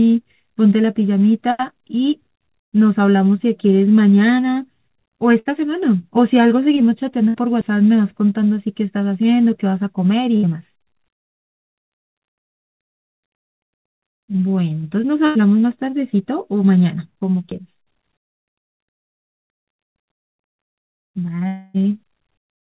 ponte la pijamita y nos hablamos si quieres mañana o esta semana. O si algo seguimos chateando por WhatsApp, me vas contando así qué estás haciendo, qué vas a comer y demás. Bueno, entonces nos hablamos más tardecito o mañana, como quieras. Vale,